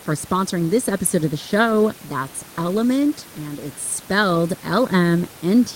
for sponsoring this episode of the show. That's LMNT, and it's spelled L M N